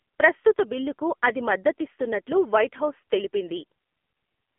ప్రస్తుత బిల్లుకు అది మద్దతిస్తున్నట్లు వైట్హౌస్ తెలిపింది.